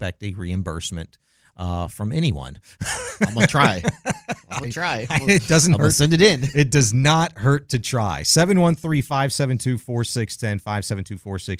a reimbursement uh, from anyone. I'm gonna try. I'm gonna try. i it doesn't I'm hurt. Send it in. It does not hurt to try. 713-572-4610, 572-4610.